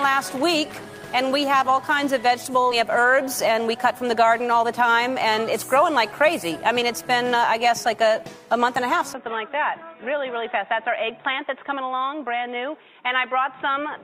last week. And we have all kinds of vegetables we have herbs and we cut from the garden all the time. And it's growing like crazy. I mean, it's been, uh, I guess, like a, a month and a half, something like that. Really, really fast. That's our eggplant that's coming along, brand new. And I brought some